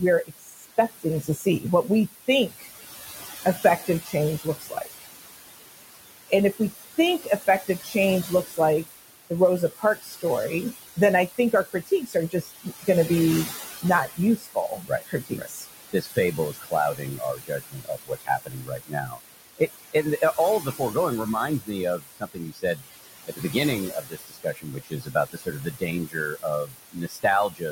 we're expecting to see, what we think effective change looks like. And if we think effective change looks like the Rosa Parks story, then I think our critiques are just going to be not useful right, critiques. Right. This fable is clouding our judgment of what's happening right now. It, and all of the foregoing reminds me of something you said at the beginning of this discussion, which is about the sort of the danger of nostalgia's